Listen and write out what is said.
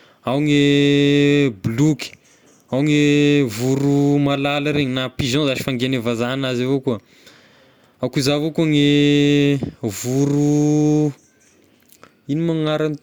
ao gne boloky, ao gne voromalala regny na pigeon zashy fangian'ny vazaha azy avao koa, ao koa za ao avao koa ny voro igno ny agnarany